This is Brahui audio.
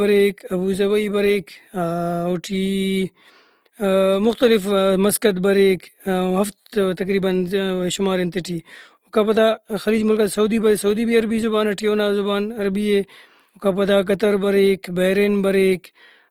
بریک ابو ظہبی بریک اوٹی مختلف مسقط بریک ہفت تقریباً شمال انت ٹی اوکا پدا خلیج ملکاتے ٹی سعودی بریک سعودی بھی عربی زبان ٹی اونا زبان عربی اے اوکاپدا قطر بریک بحرین بریک